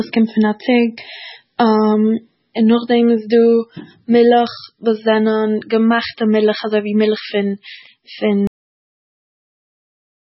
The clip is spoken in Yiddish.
קומט פון א ציג, און נאכדעם איז דא מילך וואס זענען געמאכטע מילך אזוי ווי מילך פון פון